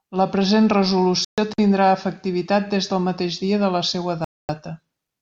La present resolució tindrà efectivitat des del mateix dia de la seua data.